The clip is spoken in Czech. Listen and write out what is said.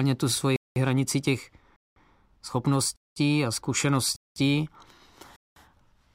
tu svoji hranici těch schopností a zkušeností.